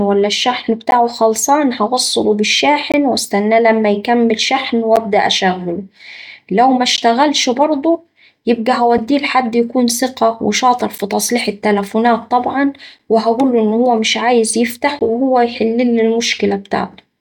ولا الشحن بتاعه خلصان هوصله بالشاحن واستناه لما يكمل شحن وابدأ أشغله. لو مشتغلش برضه، يبقا هوديه لحد يكون ثقة وشاطر في تصليح التلفونات طبعا وهقوله إن هو مش عايز يفتح وهو يحللي المشكلة بتاعته.